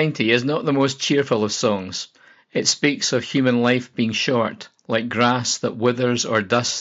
90 is not the most cheerful of songs. It speaks of human life being short, like grass that withers or dust